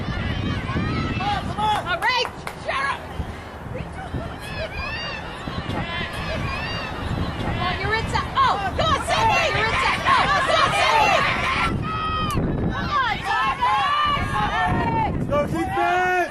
Come on, come on. All right, Sheriff. Come on, Yuritsa. Oh.